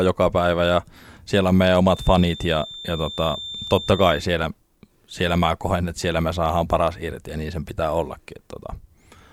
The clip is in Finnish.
joka päivä ja siellä on meidän omat fanit ja, ja tota, totta kai siellä, siellä mä koen, että siellä me saadaan paras irti ja niin sen pitää ollakin. Tota,